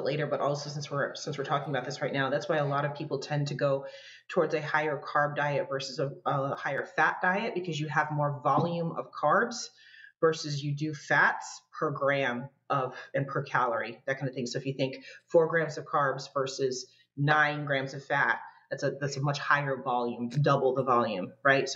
later, but also since we're since we're talking about this right now, that's why a lot of people tend to go towards a higher carb diet versus a, a higher fat diet because you have more volume of carbs versus you do fats per gram of and per calorie, that kind of thing. So if you think four grams of carbs versus nine grams of fat, that's a that's a much higher volume, double the volume, right? So